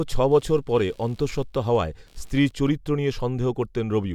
ছবছর পরে অন্তসঃত্ত্বা হওয়ায় স্ত্রীর চরিত্র নিয়ে সন্দেহ করতেন রবিউল